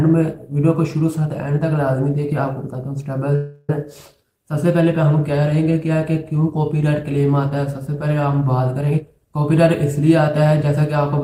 में वीडियो को शुरू से एंड तक लाजमी देखिए आपको बताता हूँ स्टेप बाय स्टेप सबसे पहले पे हम कह हैं क्या कि क्यों कॉपीराइट क्लेम आता है सबसे पहले हम बात करेंगे कॉपीराइट इसलिए आता है जैसा कि आपको